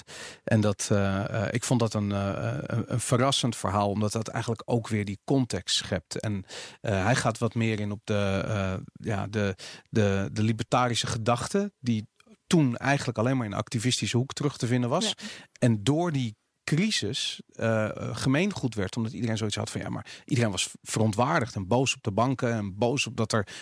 En dat, ik vond dat een, een, verrassend verhaal, omdat dat eigenlijk ook weer die context schept. En hij gaat wat meer in op de, ja, de, de, de libertarische gedachte, die toen eigenlijk alleen maar in activistische hoek terug te vinden was. En door die crisis uh, gemeengoed werd. Omdat iedereen zoiets had van ja, maar iedereen was verontwaardigd en boos op de banken en boos op dat er